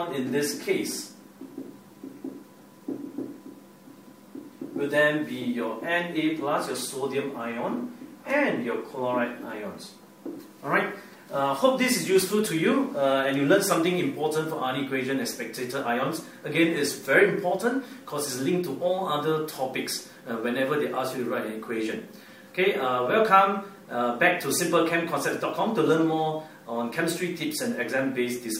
in this case will then be your Na plus, your sodium ion, and your chloride ions. Alright, uh, hope this is useful to you uh, and you learn something important for any equation and spectator ions. Again, it's very important because it's linked to all other topics uh, whenever they ask you to write an equation. Okay, uh, welcome uh, back to simplechemconcept.com to learn more on chemistry tips and exam-based